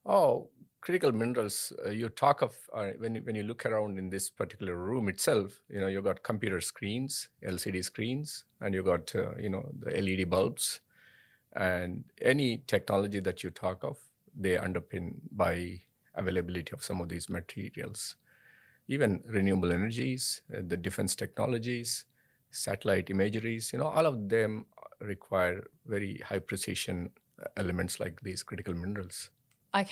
Oh, critical minerals. Uh, you talk of uh, when when you look around in this particular room itself. You know, you got computer screens, LCD screens, and you got uh, you know the LED bulbs, and any technology that you talk of, they underpin by availability of some of these materials. Even renewable energies, uh, the defense technologies, satellite imageries. You know, all of them require very high precision uh, elements like these critical minerals.